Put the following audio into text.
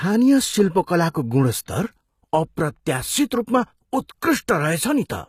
स्थानीय शिल्पकलाको गुणस्तर अप्रत्याशित रूपमा उत्कृष्ट रहेछ नि त।